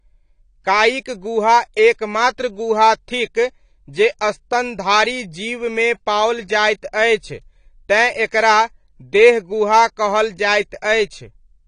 कायिक गुहा एकमात्र गुहा थिक जे स्तनधारी जीवमे पाओल जाइत अछि तेँ एकरा देहगुहा कहल जाइत अछि।